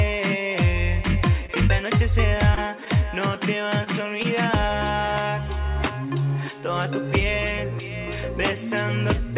Si esta noche se da, no te vas a olvidar Toda tu piel besándote